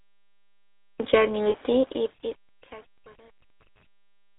appreciate ingenuity if it can really be pulled off